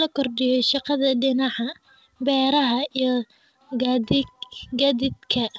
la kordhiyo shaqada dhinaca beeraha iyo gaadiidka.